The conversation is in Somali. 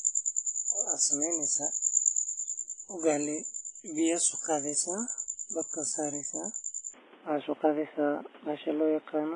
waxa sumeynesa ugali biya so qadesa uu diyaar noqdo, waxaa laga soo saaraa digsiga waxaana